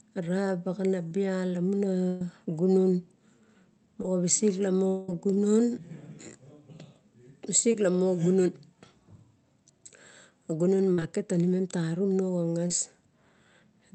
Ravana a bia lamun a gunon moxa visik lamo xa kunon. gunon maket ta nimet tarum no xa ngas.